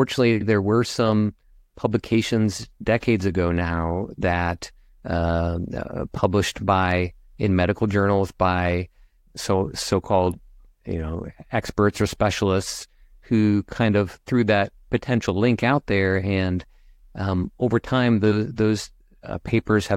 unfortunately, there were some publications decades ago now that uh, uh, published by in medical journals by so so-called you know experts or specialists who kind of threw that potential link out there and um, over time the, those uh, papers have